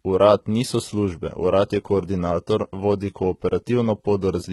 Urad niso službe, urad je koordinator, vodi kooperativno pot do